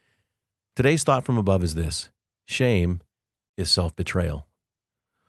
Today's thought from above is this shame is self betrayal.